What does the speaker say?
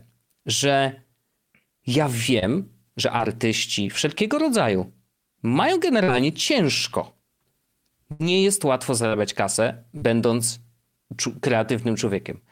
że ja wiem, że artyści wszelkiego rodzaju mają generalnie ciężko. Nie jest łatwo zarabiać kasę, będąc kreatywnym człowiekiem.